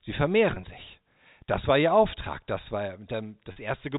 Sie vermehren sich. Das war ihr Auftrag. Das war das erste